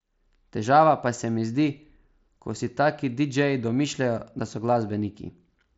Težava pa se mi zdi, ko si taki didžeji domišljajo, da so glasbeniki.